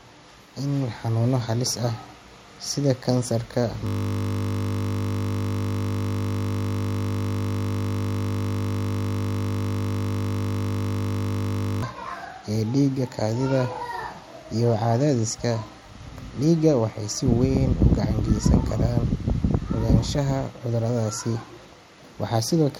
in xanuuna halis ah sidha cancer ah ee dhiiga kadhidha iyo cadhadhiska dhiiga waxa si weeyn uga gacan geysan kara ogaanshaha cudhuradhasi waxa sidho